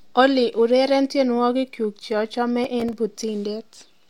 olly ureren tienywogikyuk cheochome en putindet